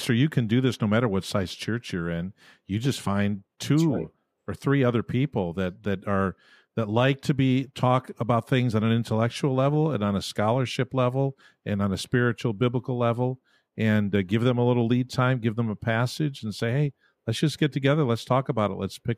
you can do this no matter what size church you're in. You just find two right. or three other people that that are that like to be talk about things on an intellectual level and on a scholarship level and on a spiritual biblical level and uh, give them a little lead time give them a passage and say hey let's just get together let's talk about it let's pick